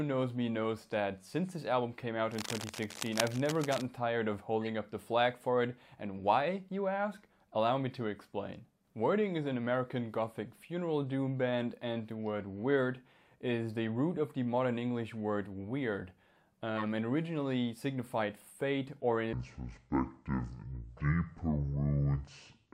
knows me knows that since this album came out in 2016, I've never gotten tired of holding up the flag for it. And why, you ask? Allow me to explain. Wyrding is an American Gothic funeral doom band and the word wyrd is the root of the modern English word weird um, and originally signified fate or in its respective deeper roots